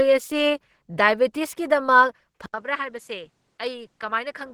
ꯑꯁꯤ ꯗꯥꯏꯕꯤꯇꯤꯁꯒꯤꯗꯃꯛ ꯐꯕ꯭ꯔꯥ ꯍꯥꯏꯕꯁꯦ ꯑꯩ ꯀꯃꯥꯏꯅ